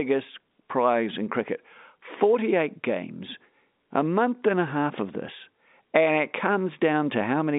biggest prize in cricket. 48 games, a month and a half of this, and it comes down to how many